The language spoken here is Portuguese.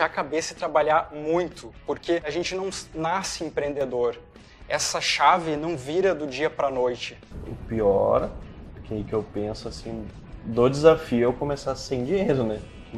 a cabeça e trabalhar muito, porque a gente não nasce empreendedor. Essa chave não vira do dia para noite. O pior é que, que eu penso assim do desafio é eu começar sem dinheiro, né? Que